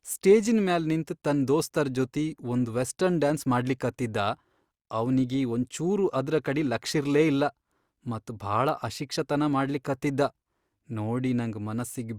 ಸ್ಟೇಜಿನ್ ಮ್ಯಾಲ್ ನಿಂತ್ ತನ್ ದೋಸ್ತರ್ ಜೊತಿ ಒಂದ್ ವೆಸ್ಟರ್ನ್ ಡ್ಯಾನ್ಸ್ ಮಾಡ್ಲಿಕತ್ತಿದ್ದಾ ಅವ್ನಿಗಿ ಒಂಚೂರೂ ಅದ್ರಕಡಿ ಲಕ್ಷಿರ್ಲೇ ಇಲ್ಲಾ ಮತ್ ಭಾಳ ಅಶಿಕ್ಷತನಾ ಮಾಡ್ಲಿಕತ್ತಿದ್ದಾ ನೋಡಿ ನಂಗ್ ಮನಸ್ಸಿಗಿ